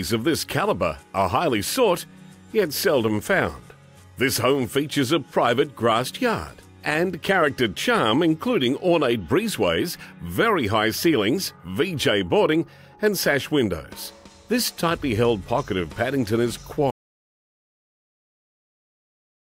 of this calibre are highly sought, yet seldom found. This home features a private grassed yard and character charm including ornate breezeways, very high ceilings, VJ boarding and sash windows. This tightly held pocket of Paddington is quiet,